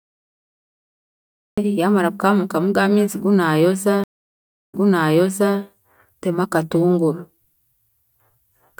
yaamara kukaamuukamu ga miizi gu naayoza, ntemu akatunguru,